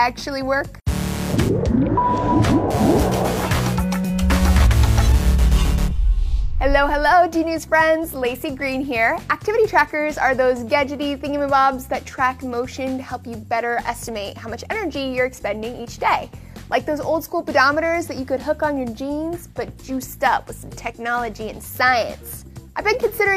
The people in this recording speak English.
actually work? Hello, hello, DNews friends. Laci Green here. Activity trackers are those gadgety thingamabobs that track motion to help you better estimate how much energy you're expending each day. Like those old school pedometers that you could hook on your jeans, but juiced up with some technology and science. I've been considering